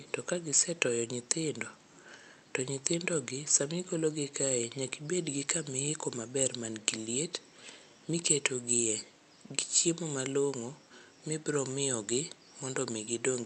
To kagisetoyo nyithindo, to nyithindo gi samigologi kae nyakibed gi kamiiko maber man gi liet miketogie. Gi chiemo malong'o mibro miyogi mondo mi gidong